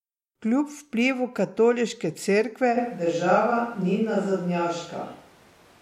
Kljub vplivu Katoliške cerkve država ni nazadnjaška.